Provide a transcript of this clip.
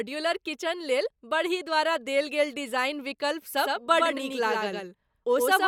Modular किचनलेल बड़ही द्वारा देल गेल डिजाइन विकल्पसभ बड्ड नीक लागल। ओ सभ